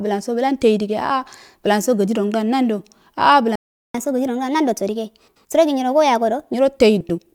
blanso blan leidige a a blanroso gidirondan nando a a blanso gidi roŋ dan nandoso dige saəro gi nyiro go yagodo nyiro teido